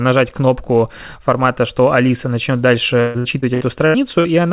нажать кнопку формата, что Алиса начнет дальше зачитывать эту страницу, и она